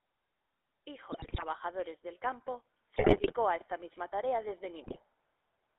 Hijo de trabajadores del campo, se dedicó a esta misma tarea desde niño.